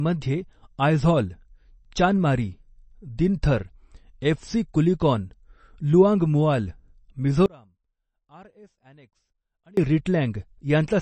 संघांमध्ये आयझॉल, चानमारी, दिनथर, एफसी कुलिकॉन, लुआंगमुआल, मिझोराम, आणि रिटलँग यांचा